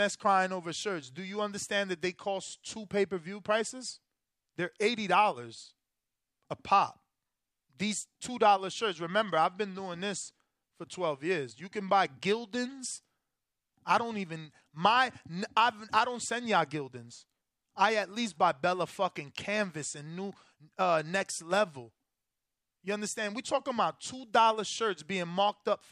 Ness crying over shirts. Do you understand that they cost two pay per view prices? They're $80 a pop. These $2 shirts. Remember, I've been doing this for 12 years. You can buy Gildans I don't even my I've, I do not send y'all Gildans. I at least buy Bella fucking Canvas and new uh, next level. You understand? We talking about two dollar shirts being marked up for